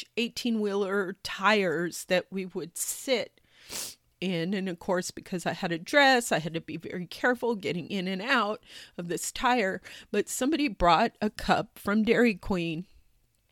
18 wheeler tires that we would sit in. And of course, because I had a dress, I had to be very careful getting in and out of this tire. But somebody brought a cup from Dairy Queen